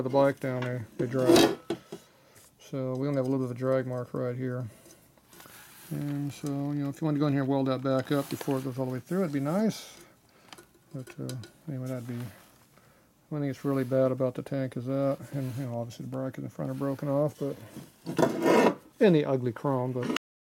the bike down, they, they drag. So we only have a little bit of a drag mark right here. And so, you know, if you want to go in here and weld that back up before it goes all the way through, it'd be nice. But uh, anyway, that'd be one thing that's really bad about the tank is that, and you know, obviously the bracket in front are broken off, but and the ugly chrome, but